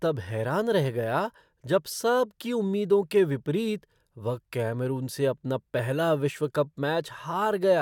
तब हैरान रह गया जब सबकी उम्मीदों के विपरीत वह कैमरून से अपना पहला विश्व कप मैच हार गया।